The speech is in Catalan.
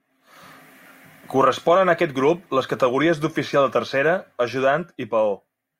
Corresponen a aquest grup les categories d'oficial de tercera, ajudant i peó.